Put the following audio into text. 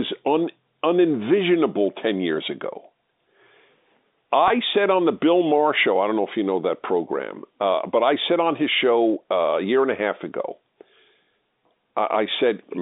un, unenvisionable 10 years ago. I said on the Bill Maher show, I don't know if you know that program, uh, but I said on his show uh, a year and a half ago I said